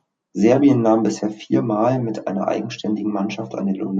Serbien nahm bisher viermal mit einer eigenständigen Mannschaft an den